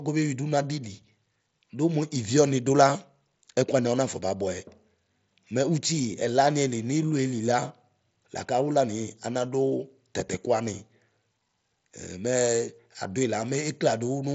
kobeyuidu nu adili du mu ivi ɔnidu la, ɛkuani ɔnafɔ babuɛ. Mɛ utsi ɛlaniɛ li nilueli la kawulani anaduu tatɛkuwani. mɛɛ aduila me ekladu nu